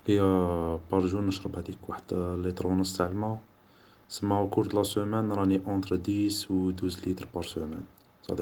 هي بار جور نشرب هاديك واحد ليطرو ونص تاع لما ، سما اوكور دو لاسومان راني اونتر ديس و دوز ليتر بار سومان ، صا